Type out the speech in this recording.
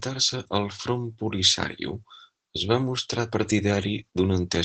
enfrontar-se al Front Polisario, es va mostrar partidari d'una entesa